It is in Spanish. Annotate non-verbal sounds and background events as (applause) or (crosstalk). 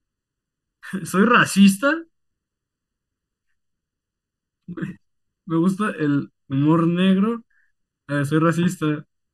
(laughs) soy racista. Me gusta el humor negro. eh, soy racista,